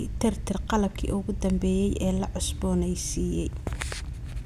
tirtir qalabkii ugu dambeeyay ee la cusboonaysiiyay